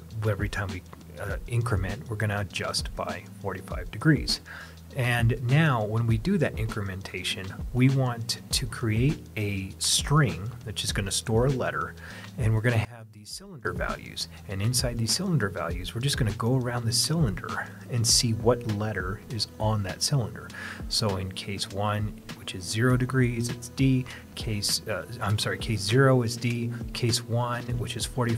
every time we uh, increment, we're going to adjust by 45 degrees. And now when we do that incrementation, we want to create a string that's just gonna store a letter and we're gonna have these cylinder values. And inside these cylinder values, we're just gonna go around the cylinder and see what letter is on that cylinder. So in case one, which is zero degrees, it's D. Case, uh, I'm sorry, case zero is D. Case one, which is